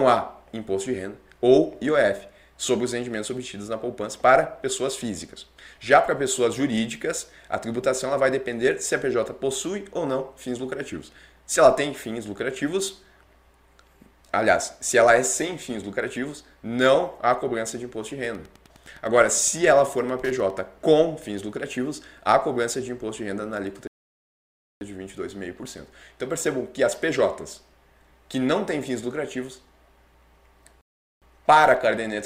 há imposto de renda ou IOF sobre os rendimentos obtidos na poupança para pessoas físicas. Já para pessoas jurídicas, a tributação ela vai depender se a PJ possui ou não fins lucrativos. Se ela tem fins lucrativos, aliás, se ela é sem fins lucrativos, não há cobrança de imposto de renda. Agora, se ela for uma PJ com fins lucrativos, há cobrança de imposto de renda na alíquota de 22,5%. Então percebam que as PJs que não têm fins lucrativos, para a cardeneta